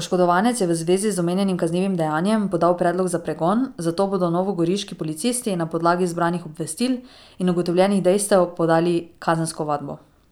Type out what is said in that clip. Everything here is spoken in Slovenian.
Oškodovanec je v zvezi z omenjenim kaznivim dejanjem podal predlog za pregon, zato bodo novogoriški policisti na podlagi zbranih obvestil in ugotovljenih dejstev podali kazensko ovadbo.